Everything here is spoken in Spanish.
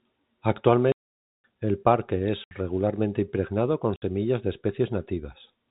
Actualmente, el parque es regularmente impregnado con semillas de especies nativas.